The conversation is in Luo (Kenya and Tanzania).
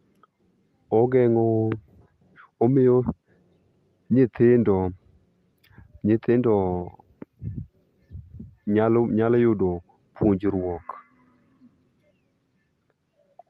omiyo nyithindo nyalo yudo puonjruok